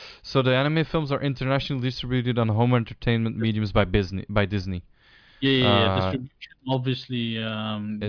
So the anime films are internationally distributed on home entertainment mediums by Disney by Disney. Yeah, yeah, yeah. Uh, distribution obviously. Um,